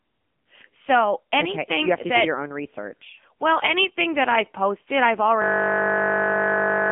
So anything okay, so you have to that, do your own research. Well, anything that I've posted, I've already